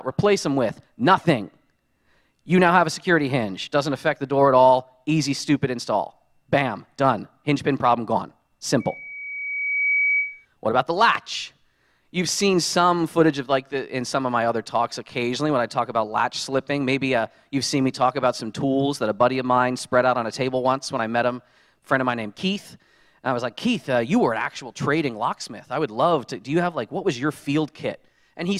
replace them with nothing. You now have a security hinge. Doesn't affect the door at all. Easy, stupid install. Bam, done. Hinge pin problem gone. Simple. What about the latch? You've seen some footage of like the, in some of my other talks occasionally when I talk about latch slipping. Maybe uh, you've seen me talk about some tools that a buddy of mine spread out on a table once when I met him. A friend of mine named Keith. I was like, Keith, uh, you were an actual trading locksmith. I would love to. Do you have like, what was your field kit? And he